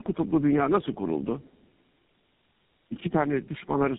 kutuplu dünya nasıl kuruldu? İki tane düşman arasında